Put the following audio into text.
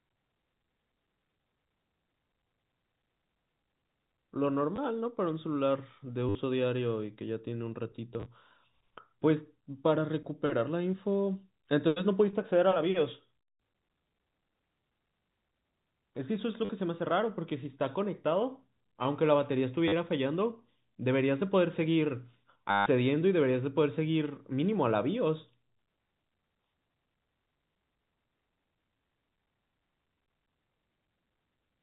Lo normal, ¿no? Para un celular de uso diario y que ya tiene un ratito. Pues para recuperar la info, entonces no pudiste acceder a la BIOS. Es que eso es lo que se me hace raro, porque si está conectado, aunque la batería estuviera fallando, deberías de poder seguir accediendo y deberías de poder seguir mínimo a la BIOS.